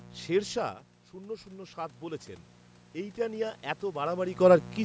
শেরশাহ শূন্য শূন্য সাত বলেছেন, এই টা নিয়া এতও বারাবারি করার